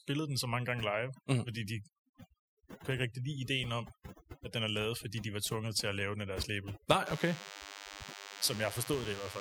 spillet den så mange gange live, mm-hmm. fordi de kan ikke rigtig lide ideen om, at den er lavet, fordi de var tvunget til at lave den af deres label. Nej, okay. Som jeg har forstået det i hvert fald.